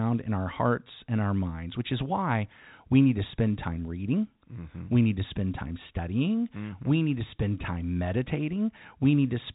in our hearts and our minds, which is why we need to spend time reading Mm-hmm. We need to spend time studying. Mm-hmm. We need to spend time meditating. We need to